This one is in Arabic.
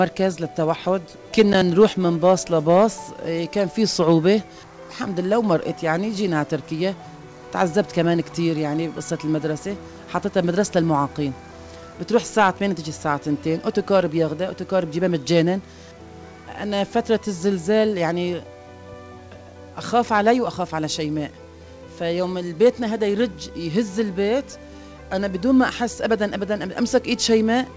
مركز للتوحد كنا نروح من باص لباص إيه، كان في صعوبة الحمد لله ومرقت يعني جينا على تركيا تعذبت كمان كتير يعني بقصة المدرسة حطيتها مدرسة المعاقين بتروح الساعة 8 تجي الساعة 2 أوتوكار بياخدها أوتوكار بجيبها مجانا أنا فترة الزلزال يعني أخاف علي وأخاف على شيماء فيوم البيتنا هذا يرج يهز البيت انا بدون ما احس ابدا ابدا, امسك ايد شيماء